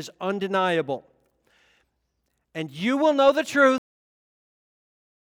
is undeniable. And you will know the truth,